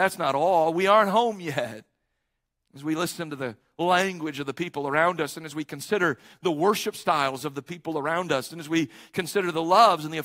that's not all. We aren't home yet as we listen to the language of the people around us, and as we consider the worship styles of the people around us, and as we consider the loves and the